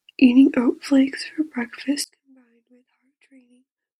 Eating oat flakes for breakfast combined with hard training